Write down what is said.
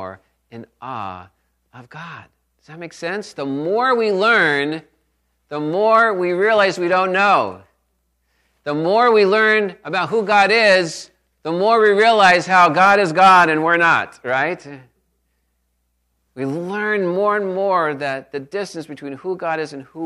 more in awe of God. Does that make sense? The more we learn, the more we realize we don't know. The more we learn about who God is, the more we realize how God is God and we're not, right? We learn more and more that the distance between who God is and who